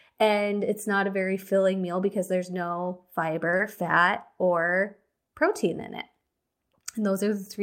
and it's not a very filling meal because there's no fiber fat or protein in it and those are the three